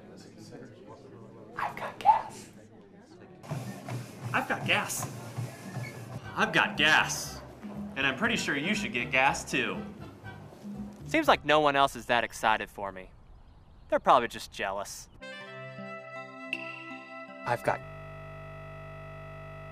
I've got gas. I've got gas. I've got gas. And I'm pretty sure you should get gas too. Seems like no one else is that excited for me. They're probably just jealous. I've got Penkhus